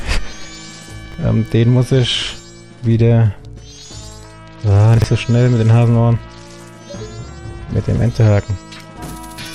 ähm, den muss ich wieder... Ah, nicht so schnell mit den Hasenohren. Mit dem Enterhaken.